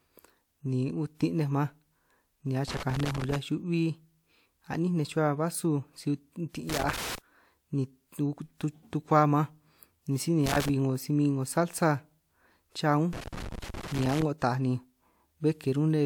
ni utin' nej man ni achakaj nej 'ngo hia'aj hiu'bi, a'nín nej chuhua basu si utin' hia'aj ni tukua maan ni síj ni abi 'ngo si min 'ngo salsa cha únj, ni a'ngo taaj ni bé ke rune